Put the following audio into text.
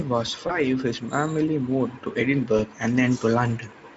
was five his family moved to Edinburgh and then to London.